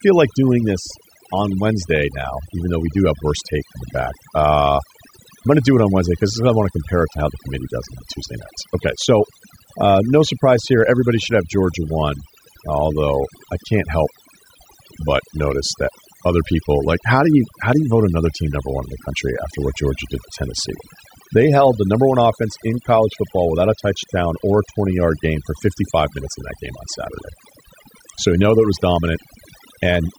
feel like doing this on Wednesday now, even though we do have worst take coming back. Uh, I'm going to do it on Wednesday because I want to compare it to how the committee does it on Tuesday nights. Okay, so uh, no surprise here. Everybody should have Georgia one, although I can't help but notice that other people. Like, how do you how do you vote another team number one in the country after what Georgia did to Tennessee? They held the number one offense in college football without a touchdown or a 20 yard gain for 55 minutes in that game on Saturday. So we know that it was dominant. And